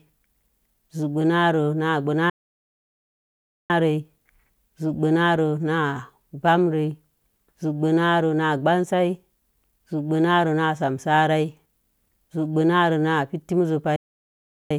zu bnarei na bamren, zu bnarei na gbansəi, zu bnarei na piti muzopa,